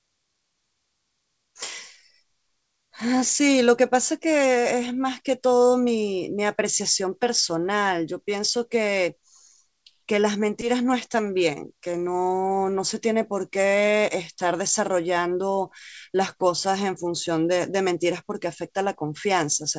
Ah, Sí, lo que pasa que es más que todo mi, mi apreciación personal. Yo pienso que que las mentiras no están bien, que no, no se tiene por qué estar desarrollando las cosas en función de, de mentiras porque afecta la confianza. O sea,